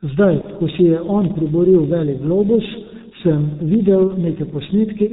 Zdaj, ko si je on priboril veliki globus, sem videl neke posnetke